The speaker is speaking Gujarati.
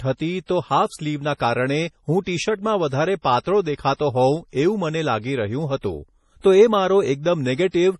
હતી તો હાફ સ્લીવના કારણે હું ટી શર્ટમાં વધારે પાતળો દેખાતો હોઉં એવું મને લાગી રહ્યું હતું તો એ મારો એકદમ નેગેટિવ